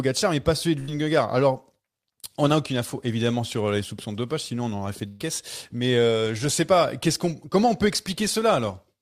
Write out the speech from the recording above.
Pogacar, mais pas celui de Vingegaard. Alors, on n'a aucune info, évidemment, sur les soupçons de dopage, sinon on aurait fait des caisses. Mais je sais pas, quest qu'on, comment on peut expliquer cela alors